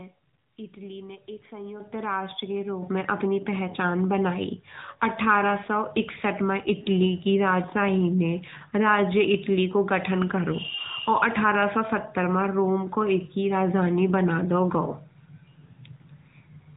इटली ने संयुक्त राष्ट्र के रूप में अपनी पहचान बनाई। अठारह सौ इकसठ में इटली की राजशाही ने राज्य इटली को गठन करयो। और अठारह सौ सत्तर में रोम को एकी राजधानी बना दओ गओ।